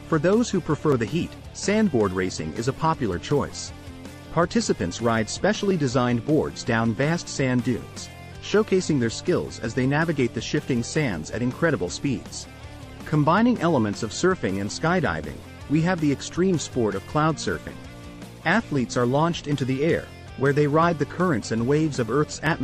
For those who prefer the heat, sandboard racing is a popular choice. Participants ride specially designed boards down vast sand dunes, showcasing their skills as they navigate the shifting sands at incredible speeds. Combining elements of surfing and skydiving, we have the extreme sport of cloud surfing. Athletes are launched into the air, where they ride the currents and waves of Earth's